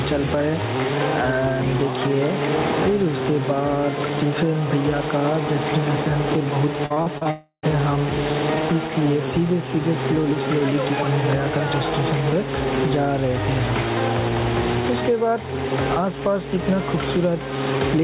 चल पाए एंड देखिए फिर उसके बाद स्टीफन भैया का डेस्टिनेशन के बहुत पास आ थे हम इसलिए सीधे सीधे स्लोली स्लोली टिफन भैया का डेस्टिनेशन पर जा रहे थे उसके बाद आसपास कितना खूबसूरत प्लेस